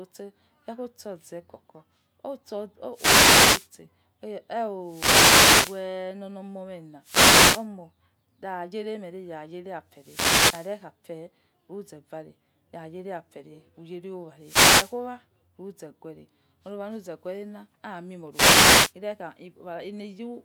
sose, ye kho ose loze uhuko ko ukpe kha lo ose he oo we lo ho omo me la omo ya yare mere ya re afe, rare khafe luza vare rare afe na uyare oware ure khowa luza ghuere olo wa luzaghere ha aime lmorogwo wo